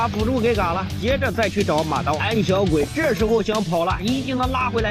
辅助给赶了，接着再去找马刀。胆小鬼这时候想跑了，一技能拉回来，